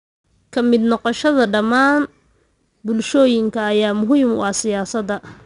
Ka mid noqoshada dhammaan bulshooyinka ayaa muhiim u ah siyaasadda.